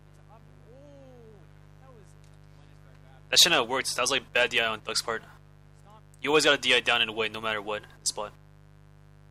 That shouldn't have worked. That was like bad DI on Duck's part. You always got a DI down in the way, no matter what, in the spot.